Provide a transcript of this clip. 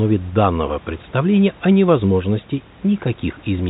основе данного представления о невозможности никаких